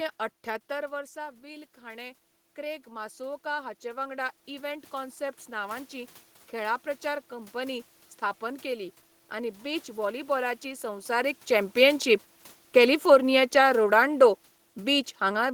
अठठ्यात्तर वर्सा विल्क हाणें Craig Masuoka हाचेवांगडा इव्हेंट कॉन्सेप्ट्स नांवाची खेळां प्रचार कंपनी स्थापन केली आनी बीच व्हॉलीबॉलाची संवसारीक चॅम्पियनशीप कॅलिफोर्नियाच्या रेडोन्डो बीच हांगा व्हेली.